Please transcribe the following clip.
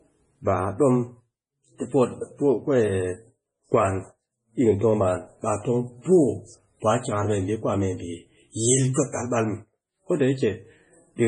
ba a ɗom tɨ kwan ɗikin pe man ɓe a tong buu ku kikar mee bii kwa mee bii yil pwet ɗang ɓe, ko da ya ke ɗikin